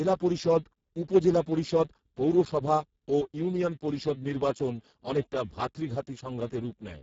জেলা পরিষদ, উপজেলা পরিষদ, পৌরসভা ও ইউনিয়ন পরিষদ নির্বাচন অনেকটা ভ্রাতৃঘাতী সংঘাতে রূপ নেয়